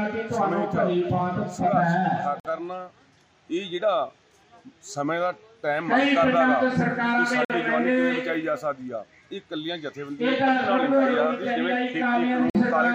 ਸਮੇਂ ਤੱਕ ਸਾਡਾ ਕਰਨਾ ਇਹ ਜਿਹੜਾ ਸਮੇਂ ਦਾ ਟਾਈਮ ਮੰਗ ਕਰਦਾ ਹੈ ਕਿ ਸਾਡੀ ਜਵਾਨੀ ਕਿਵੇਂ ਬਚਾਈ ਜਾ ਸਕਦੀ ਆ ਇਹ ਕੱਲੀਆਂ ਜਥੇਬੰਦੀਆਂ ਨਾਲ ਹੁੰਦੀ ਆ ਵੀ ਜਿਵੇਂ ਖੇਤੀ ਕਾਨੂੰਨ ਕਾਲੇ